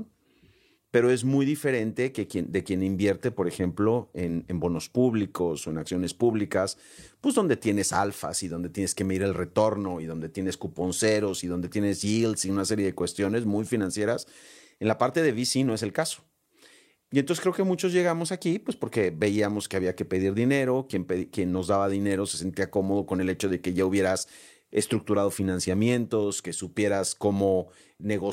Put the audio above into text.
pero es muy diferente que quien, de quien invierte, por ejemplo, en, bonos públicos o en acciones públicas, pues donde tienes alfas y donde tienes que medir el retorno y donde tienes cuponceros y donde tienes yields y una serie de cuestiones muy financieras. En la parte de VC no es el caso. Y entonces creo que muchos llegamos aquí, pues porque veíamos que había que pedir dinero, quien, quien nos daba dinero se sentía cómodo con el hecho de que ya hubieras estructurado financiamientos, que supieras cómo